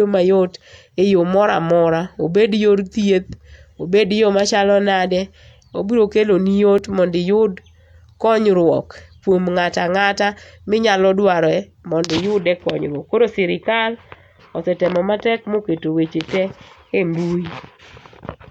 mayot eyo moro amora obed yor thieth, obed yo machalo nade, obiro keloni yot mondo iyud konyuok kuom ng'ato ang'ata minyalo dware mondo iyude konyruok. Koro sirkal osetemo matek moketo weche tee e mbui